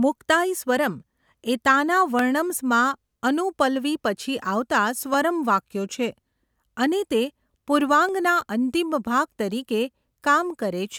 'મુક્તાઈ સ્વરમ્' એ 'તાના વર્ણમ્સ'માં અનુપલવી પછી આવતાં સ્વરમ વાક્યો છે અને તે પૂર્વાંગના અંતિમ ભાગ તરીકે કામ કરે